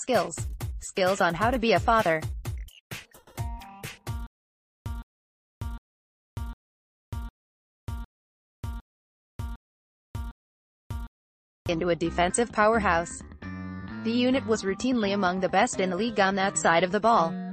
skills. Skills on how to be a father. into a defensive powerhouse. The unit was routinely among the best in the league on that side of the ball.